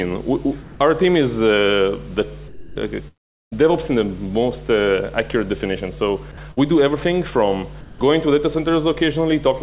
our team is uh, the DevOps in the most uh, accurate definition. So we do everything from going to data centers occasionally, talking